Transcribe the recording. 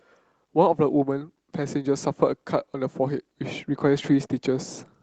one of the woman passengers suffered a cut on her forehead which required three stitches